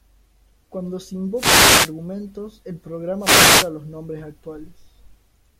Cuando se invoca sin argumentos, el programa muestra los nombres actuales.